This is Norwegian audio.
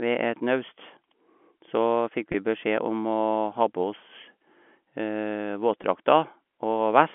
ved et naust, så fikk vi beskjed om å ha på oss våtdrakter og